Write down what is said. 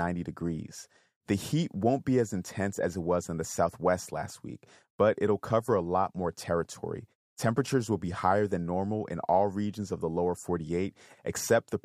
90 degrees. The heat won't be as intense as it was in the Southwest last week, but it'll cover a lot more territory. Temperatures will be higher than normal in all regions of the lower 48 except the